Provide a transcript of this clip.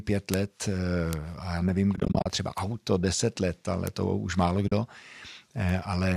pět let, eh, a já nevím, kdo má třeba auto deset let, ale to už málo kdo, ale